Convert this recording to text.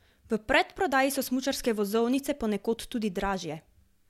V predprodaji so smučarske vozovnice, ponekod tudi dražje.